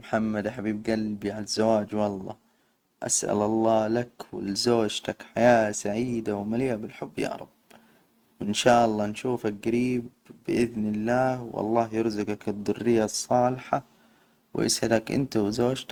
محمد، يا حبيب قلبي على الزواج، والله أسأل الله لك ولزوجتك حياة سعيدة ومليئة بالحب يا رب، وإن شاء الله نشوفك جريب بإذن الله، والله يرزقك الذرية الصالحة ويسعدك إنت وزوجتك